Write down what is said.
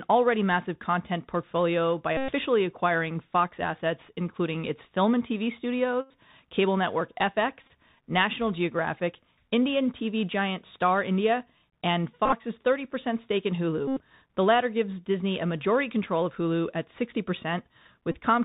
already massive content portfolio by officially acquiring Fox assets, including its film and TV studios, cable network FX, National Geographic, Indian TV giant Star India, and Fox's 30% stake in Hulu. The latter gives Disney a majority control of Hulu at 60%, with